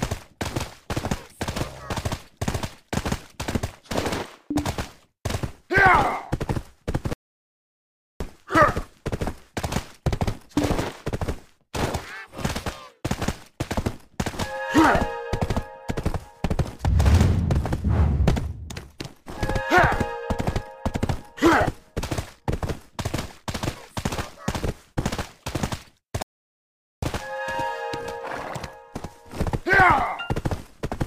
Yeah!